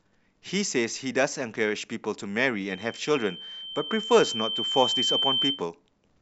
he says he does encourage people to marry and have children but prefers not to force this upon people